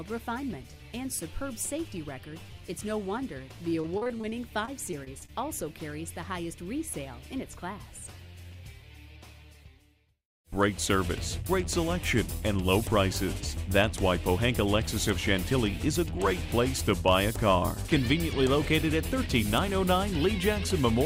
refinement, and superb safety record, it's no wonder the award-winning 5 Series also carries the highest resale in its class great service, great selection, and low prices. That's why Pohanka Lexus of Chantilly is a great place to buy a car. Conveniently located at 13909 Lee Jackson Memorial